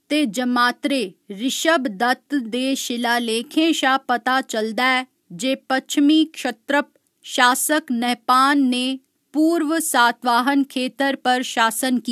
ते जमातरे, ऋशभदत्त दे शिलालेखें शा पता चलदा ऐ जे पच्छमी क्षत्रप शासक नहपान ने पूर्व सातवाहन खेतर पर शासन